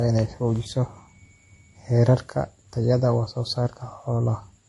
tahay inay xoojiso heerarka tayada wax soo saarka xoolaha.